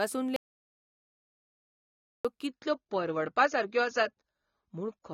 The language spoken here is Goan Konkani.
आसून कितल्यो परवडपा सारक्यो आसात म्हूण